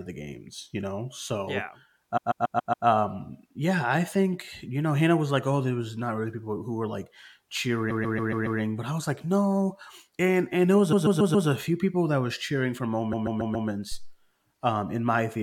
of the games, you know? So, yeah. Um, yeah, I think, you know, Hannah was like, oh, there was not really people who were like cheering, but I was like, no. And, and there was a few people that was cheering for moments um, in my